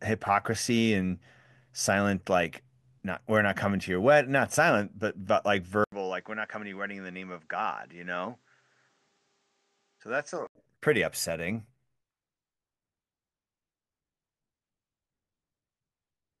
hypocrisy and silent like not we're not coming to your wedding. not silent but but like verbal like we're not coming to your wedding in the name of God, you know? So that's a pretty upsetting.